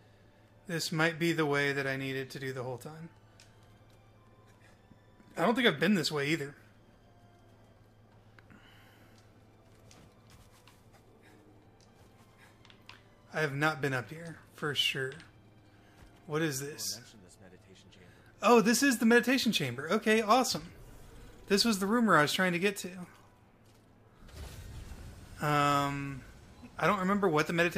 This might be the way that I needed to do the whole time. I don't think I've been this way either. I have not been up here for sure. What is this? Oh, this is the meditation chamber. Okay, awesome. This was the rumor I was trying to get to. Um, I don't remember what the meditation